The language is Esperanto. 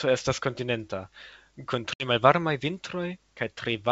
estas kontinenta kun tre malvarmaj vintroj kaj tre